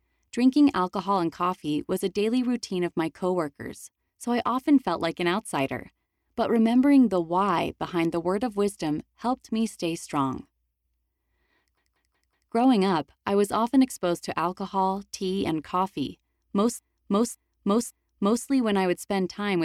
Drinking alcohol and coffee was a daily routine of my coworkers, so I often felt like an outsider. But remembering the why behind the word of wisdom helped me stay strong. Growing up, I was often exposed to alcohol, tea, and coffee, mostly when I would spend time